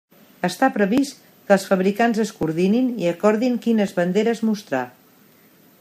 Està previst que els fabricants es coordinin i acordin quines banderes mostrar.